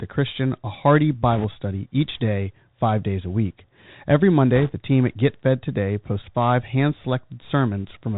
the Christian a hearty Bible study each day, five days a week. Every Monday, the team at Get Fed Today posts five hand selected sermons from a